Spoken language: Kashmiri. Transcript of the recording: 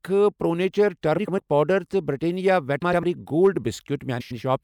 ہٮ۪کہٕ پرٛو نیچر ٹٔرمٔٔرِک پوڈر تہٕ Britannia Vita Marie Gold biscuit میاٛنہِ شاپِنٛگ